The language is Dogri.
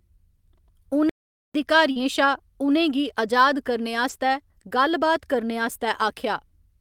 उ'नें अधिकारियें शा उ'नें गी अजाद करने आस्तै गल्ल बात करने आस्तै आखेआ।